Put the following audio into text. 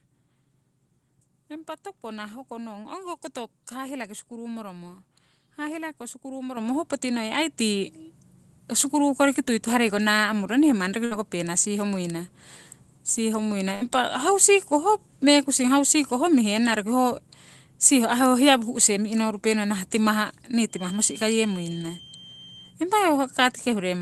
Impa toku ko nah hoko nong, ongi ko koto hahelaki sukuru moromo, hahela kiko suruku moromo ho poti noi tii sukuru koriki tuituhareino naa'muro nehe roki manni nohupenana siihomuina, sihomuina. Impa hausik ho mekusing hausiko ho mihenana roki ho si hiya hu'se mi'norupenong nahah nii timah mosi'kayemuinana impa ho kat kehure